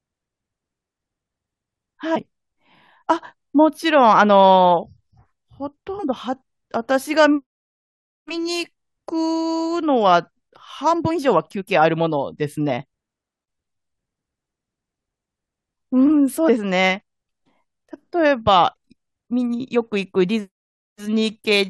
はい。あ、もちろん、あの、ほとどは、私が見に行くのは、半分以上は休憩あるものですね。うん、そですね。例えば、見によく行くディズニー系で